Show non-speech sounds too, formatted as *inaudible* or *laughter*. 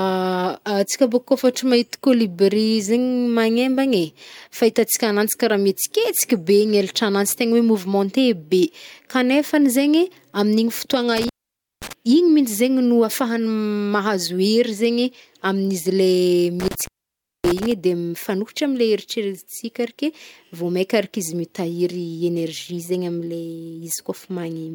Atska bôkô fattr mahit colibri zegny manembagne. Fahitantsik ananjy karaha mihetsiketsik be ngy eltr ananjy tegn oe mouvementé be. Kanefany zegny amin'igny fotoagna igny zegny no afahany *hesitation* mahazo hery zegny am izy ley de mifanohtr amile heritreretintsika take, vao maika arak'izy mitahiry énergie zegny am le izy izy kôf magnembana.